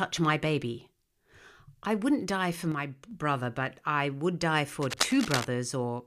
touch my baby. I wouldn't die for my brother, but I would die for two brothers or